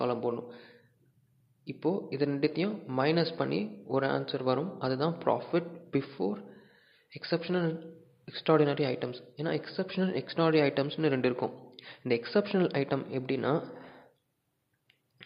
காலம் போடணும் இப்போது இது ரெண்டுத்தையும் மைனஸ் பண்ணி ஒரு ஆன்சர் வரும் அதுதான் profit before exceptional extraordinary items ஏன்னா எக்ஸப்ஷனல் எக்ஸ்ட்ராடினரி ஐட்டம்ஸ்னு ரெண்டு இருக்கும் இந்த எக்ஸப்ஷனல் ஐட்டம் எப்படின்னா